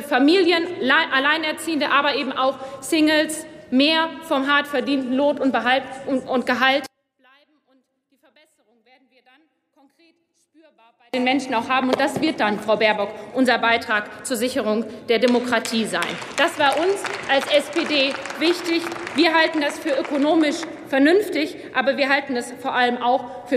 Familien, Alleinerziehende, aber eben auch Singles mehr vom hart verdienten Lot und, und Gehalt bleiben. Und die Verbesserung werden wir dann konkret spürbar bei den Menschen auch haben. Und das wird dann, Frau Baerbock, unser Beitrag zur Sicherung der Demokratie sein. Das war uns als SPD wichtig. Wir halten das für ökonomisch vernünftig, aber wir halten es vor allem auch für